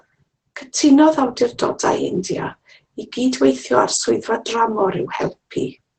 Cytunodd awdurdodau India i gyd-weithio â'r Swyddfa Dramor i'w helpu.